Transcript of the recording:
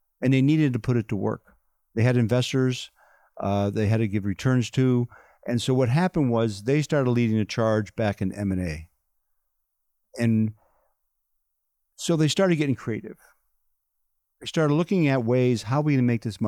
And they needed to put it to work. They had investors uh, they had to give returns to. And so what happened was they started leading a charge back in M&A. And so they started getting creative. They started looking at ways how we can make this